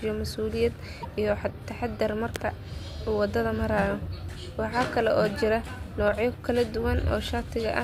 wadada,